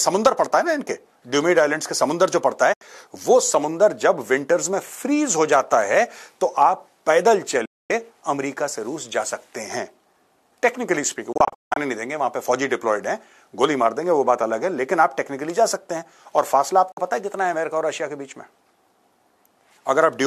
समुद्र पड़ता है ना इनके ड्यूमेड आइलैंड्स के समुंदर जो पड़ता है वो समुद्र जब विंटर्स में फ्रीज हो जाता है तो आप पैदल चल के अमरीका से रूस जा सकते हैं टेक्निकली स्पीक वो आपको जाने नहीं देंगे वहां पे फौजी डिप्लॉयड हैं गोली मार देंगे वो बात अलग है लेकिन आप टेक्निकली जा सकते हैं और फासला आपको पता है कितना है अमेरिका और रशिया के बीच में अगर आप